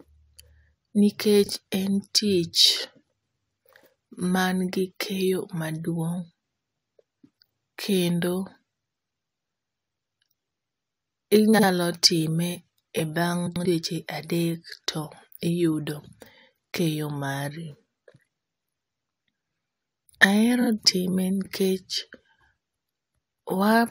nikech en tich man gi keyo maduong' kendo inyalo time e bang' dweche adek to iyudo keyo mari. Ahero time nikech